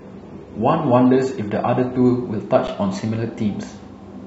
one wonders if the other two will touch on similar themes